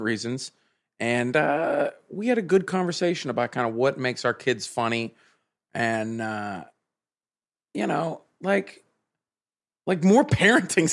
reasons. And uh, we had a good conversation about kind of what makes our kids funny, and uh, you know, like like more parenting